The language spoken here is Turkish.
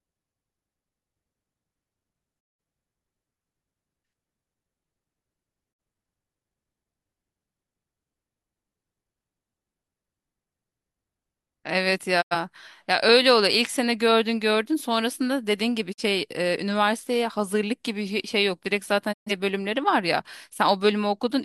Evet ya. Ya öyle oluyor. İlk sene gördün gördün. Sonrasında dediğin gibi şey e, üniversiteye hazırlık gibi hi- şey yok. Direkt zaten şey bölümleri var ya. Sen o bölümü okudun.